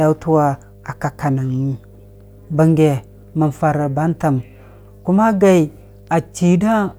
daʊtən wi a kak ka nənəngngi, bəngge mən farə bəm kagəm, kuma gai a chii da